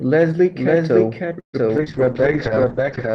Lesley Ketu replaced Rebekah